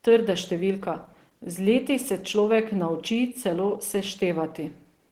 trda številka, z leti se človek nauči celo seštevati.